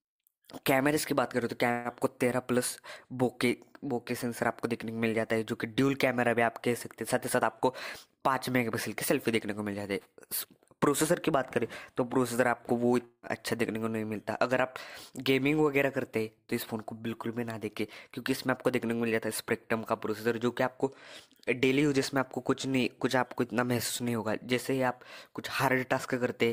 कैमरेज की बात करें तो कैमरा आपको तेरह प्लस बोके बोके सेंसर आपको देखने को मिल जाता है जो कि ड्यूल कैमरा भी आप कह सकते हैं साथ ही साथ आपको पाँच मेगापिक्सल की सेल्फी देखने को मिल जाती है प्रोसेसर की बात करें तो प्रोसेसर आपको वो इतना अच्छा देखने को नहीं मिलता अगर आप गेमिंग वगैरह करते हैं तो इस फ़ोन को बिल्कुल भी ना देखें क्योंकि इसमें आपको देखने को मिल जाता है स्प्रेक्टम का प्रोसेसर जो कि आपको डेली यूजेस में आपको कुछ नहीं कुछ आपको इतना महसूस नहीं होगा जैसे ही आप कुछ हार्ड टास्क करते